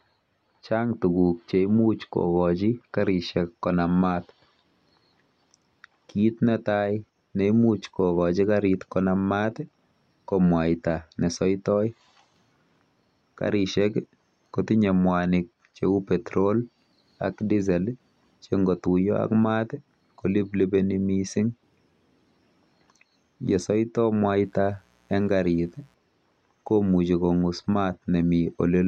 Chang tuguk cheimuchi kokochi karishek konam mat. Kit netai neimuch kokochi karit konam mat ko mwaita nesoitoi. Karishek kotinye mwanik cheu petrol ak diesel che ngotuiyo ak mat koliplipeni mising. Yesoitoi mwaita eng karit komuchi kong'us mat nemi olelo